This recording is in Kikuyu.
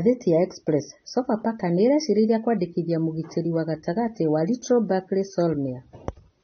(Ngathĩti ya Express) Sofapaka nĩ ĩreciria kũadekithia Mũgiteri wa gatagati wa Little Bakley Soulmare.